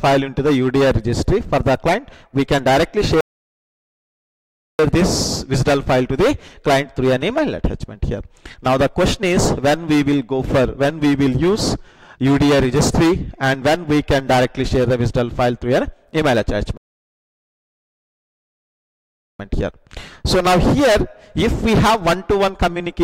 file into the UDDI registry for the client, we can directly share this WSDL file to the client through an email attachment here. Now the question is when we will go for, when we will use UDDI registry and then we can directly share the WSDL file through your email attachment here. So now here if we have one-to-one -one communication